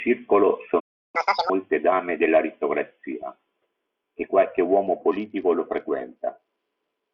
circolo sono socie molte dame dell'aristocrazia, e qualche uomo politico lo frequenta.